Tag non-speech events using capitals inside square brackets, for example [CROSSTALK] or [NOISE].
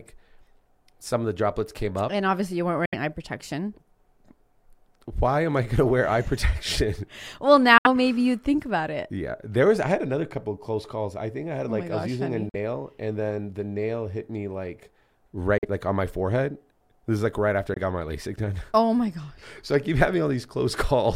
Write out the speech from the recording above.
some of the droplets came up. And obviously, you weren't wearing eye protection. Why am I gonna [LAUGHS] wear eye protection? [LAUGHS] well, now maybe you'd think about it. Yeah, there was. I had another couple of close calls. I think I had oh like gosh, I was using honey. a nail, and then the nail hit me like right like on my forehead. This is like right after got my LASIK done. Oh my gosh! [LAUGHS] So I keep having all these close calls.